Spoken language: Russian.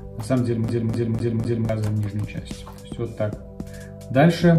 На самом деле мы показываем нижнюю часть. То есть вот так. Дальше